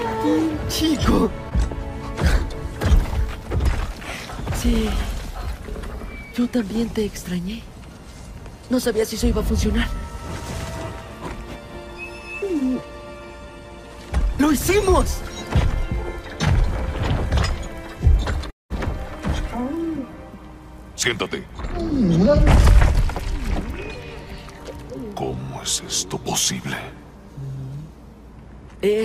Chico. Sí. Yo también te extrañé. No sabía si eso iba a funcionar. ¡Lo hicimos! Siéntate. ¿Cómo es esto posible?